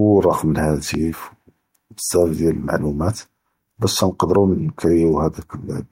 ו רקם אלטלפון, בזאף דיאל אלמעלומאת באש נקדרו נקריו דאק לל